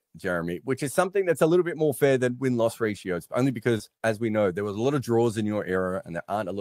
Jeremy, which is something that's a little bit more fair than win loss ratios, only because, as we know, there was a lot of draws in your era and there aren't a lot